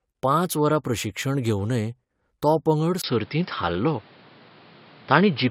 पांच वरां प्रशिक्षण घेवनय तो पंगड सर्तींत हारलो. तांणी